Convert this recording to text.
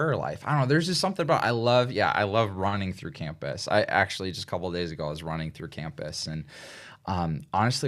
life. I don't know. There's just something about I love. Yeah, I love running through campus. I actually just a couple days ago I was running through campus, and um, honestly,